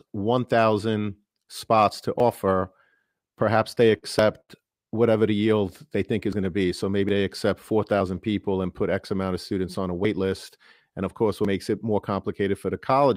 1000 spots to offer, perhaps they accept whatever the yield they think is going to be. So maybe they accept 4,000 people and put X amount of students mm. on a wait list. And of course, what makes it more complicated for the colleges